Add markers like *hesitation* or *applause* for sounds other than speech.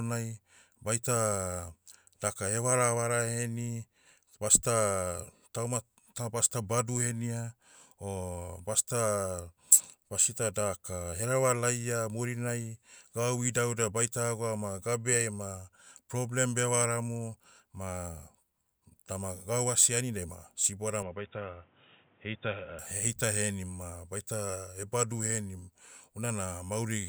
lalonai, baita, daka hevaravara heni, basta, tauma, ta basta badu henia. O, basta, basita daka, hereva laia murinai, gau idauida baita gwa ma gabeai ma, problem bevaramu, ma, dama gau asi anidiai ma, siboda ma baita, heita- *hesitation* heita henim ma baita, hebadu henim. Unana mauri